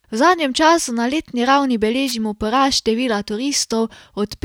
V zadnjem času na letni ravni beležimo porast števila turistov od